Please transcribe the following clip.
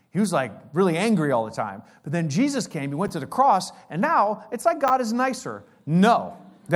He was like really angry all the time. But then Jesus came, he went to the cross, and now it's like God is nicer. No, that